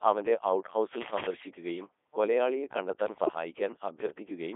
അവന്റെ ഔട്ട്ഹൗസിൽ സന്ദർശിക്കുകയും കൊലയാളിയെ കണ്ടെത്താൻ സഹായിക്കാൻ അഭ്യർത്ഥിക്കുകയും